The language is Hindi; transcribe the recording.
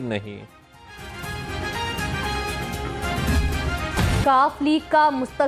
नहीं काफ लीग का मुस्तबिल